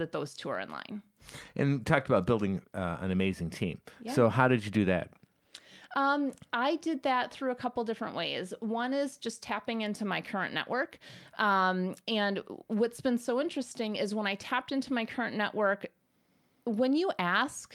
that those two are in line. And talked about building uh, an amazing team. Yeah. So how did you do that? Um, I did that through a couple different ways. One is just tapping into my current network. Um, and what's been so interesting is when I tapped into my current network, when you ask,